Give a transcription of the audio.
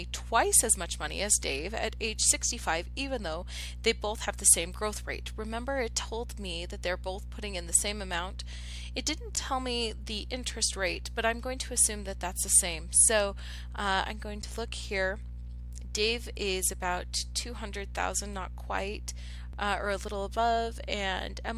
twice as much money as Dave at age 65, even though they both have the same growth rate. Remember, it told me that they're both putting in the same amount. It didn't tell me the interest rate, but I'm going to assume that that's the same. So uh, I'm going to look here. Dave is about 200,000, not quite uh, or a little above, and